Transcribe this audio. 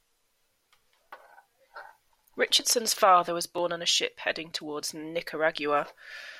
Richardson's father was born on a ship heading towards Nicaragua.